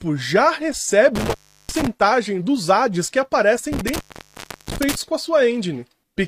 já recebe porcentagem dos ads que aparecem com a sua engine.